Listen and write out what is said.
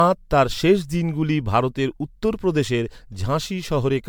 চাঁদ তার শেষ দিনগুলি ভারতের উত্তর প্রদেশের ঝাঁসি শহরে